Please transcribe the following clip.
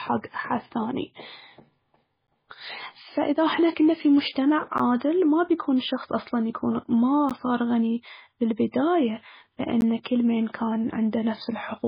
حق أحد ثاني. فإذا احنا كنا في مجتمع عادل، ما بيكون الشخص أصلاً يكون ما صار غني من البداية لأن كل مين كان عنده نفس الحقوق.